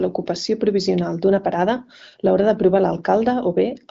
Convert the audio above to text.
l'ocupació provisional d'una parada l'haurà d'aprovar l'alcalde o bé,